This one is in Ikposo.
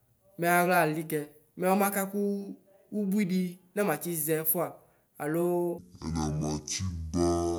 mɛ aɣla alikɛ mɛ ɔmakatʋ ubui di namatsi zɛ fua, alo ɛnɔma tsiba